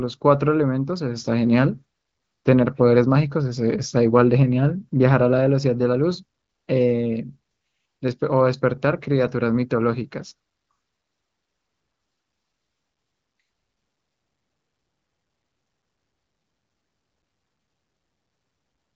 los cuatro elementos, eso está genial. Tener poderes mágicos, eso está igual de genial. Viajar a la velocidad de la luz eh, despe- o despertar criaturas mitológicas.